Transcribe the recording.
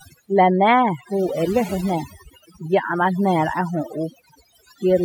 lanⱥⱥ júu e lǿ jé jnⱥⱥ yⱥ’ ná ere jmⱥⱥ ra ejö ú kí re